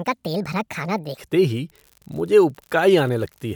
का तेल भरा खाना देखते ही मुझे उबकाई आने लगती है।